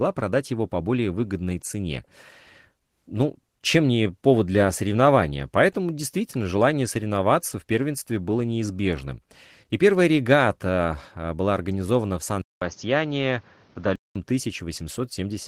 продать его по более выгодной цене. Ну, чем не повод для соревнования, поэтому действительно желание соревноваться в первенстве было неизбежным. И первая регата а, была организована в Сан-Себастьяне в далеком 1879